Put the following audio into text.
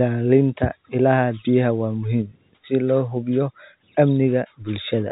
Ilaalinta ilaha biyaha waa muhiim si loo hubiyo amniga bulshada.